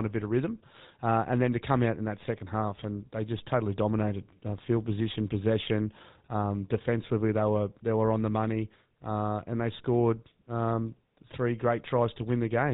a bit of rhythm, uh, and then to come out in that second half and they just totally dominated uh, field position, possession, um, defensively they were they were on the money, uh, and they scored. Um, three great tries to win the game.